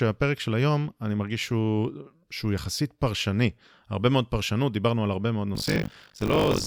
שהפרק של היום, אני מרגיש שהוא, שהוא יחסית פרשני. הרבה מאוד פרשנות, דיברנו על הרבה מאוד נושאים. זה לא